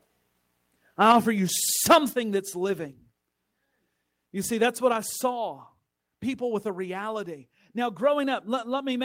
I offer you something that's living. You see, that's what I saw people with a reality. Now, growing up, let, let me